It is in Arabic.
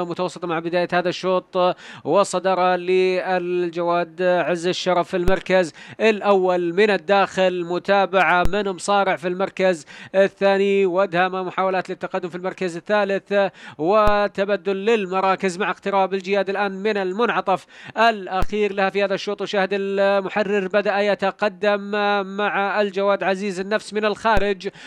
متوسطة مع بداية هذا الشوط وصدارة للجواد عز الشرف في المركز الأول من الداخل متابعة من مصارع في المركز الثاني ودهامة محاولات للتقدم في المركز الثالث وتبدل للمراكز مع مع اقتراب الجياد الآن من المنعطف الأخير لها في هذا الشوط وشاهد المحرر بدأ يتقدم مع الجواد عزيز النفس من الخارج